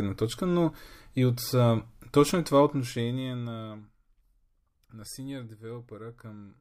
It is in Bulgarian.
точка, но и от а, точно това отношение на на senior девелопера към